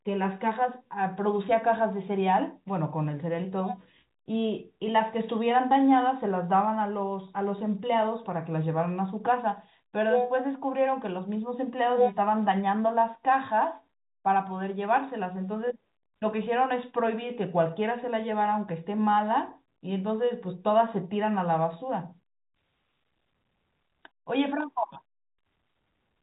que las cajas, ah, producía cajas de cereal, bueno, con el cereal y todo, y, y las que estuvieran dañadas se las daban a los, a los empleados para que las llevaran a su casa, pero después descubrieron que los mismos empleados estaban dañando las cajas para poder llevárselas. Entonces, lo que hicieron es prohibir que cualquiera se la llevara, aunque esté mala, y entonces pues todas se tiran a la basura. Oye, Franco.